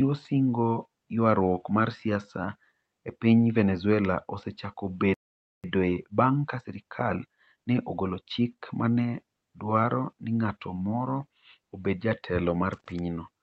'chiwo singo' Ywaruok mar siasa e piny Venezuela osechako bedoe bang ' ka sirkal ne ogolo chik ma ne dwaro ni ng'at moro obed jatelo mar pinyno.